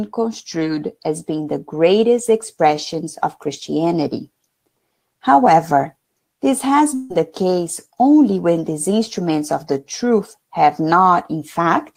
construed as being the greatest expressions of Christianity. However, this has the case only when these instruments of the truth have not, in fact,